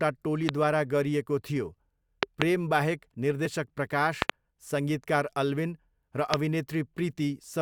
टोलीद्वारा गरिएको थियो, प्रेमबाहेक निर्देशक प्रकाश, सङ्गीतकार अल्विन र अभिनेत्री प्रीति